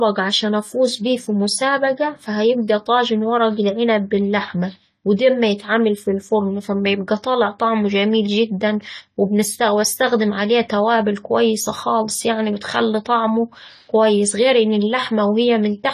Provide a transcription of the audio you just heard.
عشان أفوز بيه في مسابقة فهيبقا طاجن ورق العنب باللحمة، وده أما يتعمل في الفرن فأما يبقا طالع طعمه جميل جدا وبنستخ وأستخدم عليه توابل كويسة خالص يعني بتخلي طعمه كويس غير إن اللحمة وهي من